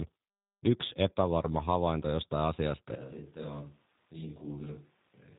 yksi epävarma havainto jostain asiasta ja sitten on niin kuin